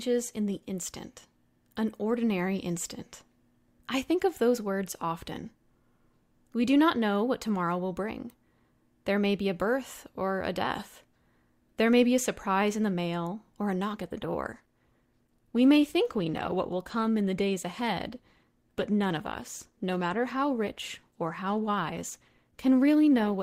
changes in the instant, an ordinary instant. I think of those words often. We do not know what tomorrow will bring. There may be a birth or a death. There may be a surprise in the mail or a knock at the door. We may think we know what will come in the days ahead, but none of us, no matter how rich or how wise, can really know what